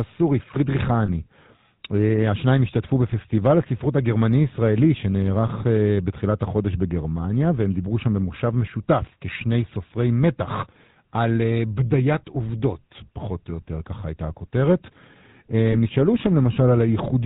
סורי, פרידריך האני. אה, השניים השתתפו בפסטיבל הספרות הגרמני-ישראלי שנערך אה, בתחילת החודש בגרמניה, והם דיברו שם במושב משותף כשני סופרי מתח על אה, בדיית עובדות, פחות או יותר, ככה הייתה הכותרת. הם נשאלו שם למשל על הייחודיות